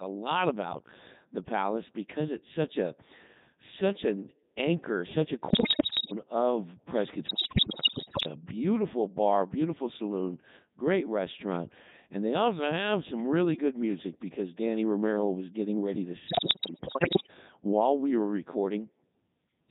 a lot about the palace because it's such a such an anchor, such a cornerstone of Prescott's Whiskey Row. It's a beautiful bar, beautiful saloon, great restaurant, and they also have some really good music because Danny Romero was getting ready to set up and play while we were recording.